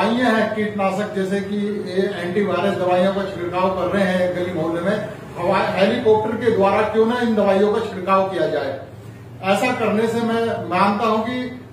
दवाइयां हैं कीटनाशक जैसे कि एंटीवायरस दवाइयों का छिड़काव कर रहे हैं गली मोहल्ले में हवाई हेलीकॉप्टर के द्वारा क्यों ना इन दवाइयों का छिड़काव किया जाए ऐसा करने से मैं मानता हूं कि